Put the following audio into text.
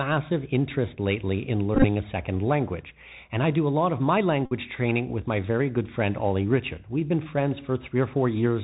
massive interest lately in learning a second language, and I do a lot of my language training with my very good friend Ollie Richard. We've been friends for 3 or 4 years